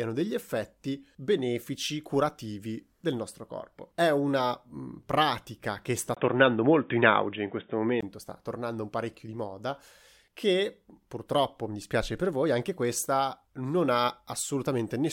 degli effetti benefici, curativi del nostro corpo. È una mm, pratica che sta tornando molto in auge in questo momento, sta tornando un parecchio di moda, che purtroppo mi dispiace per voi, anche questa non ha assolutamente